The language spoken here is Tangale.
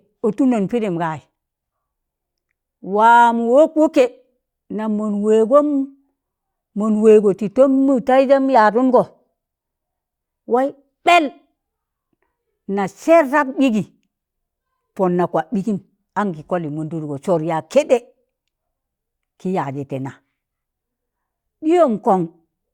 ọtụnọn pidim gayi wamọ wọkwọke nam mọn wẹgọm, mon wego ti tọm mụtaịjem yaadungo wai ɓel na shertak ɓigi pon na kwad ɓigim anki koli mundudgo sọr yak keɗe ki yaazi ti na ɗiyon kon